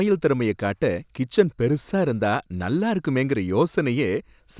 சமையல் திறமைய காட்ட கிச்சன் பெருசா இருந்தா நல்லா இருக்குமேங்கற யோசனையே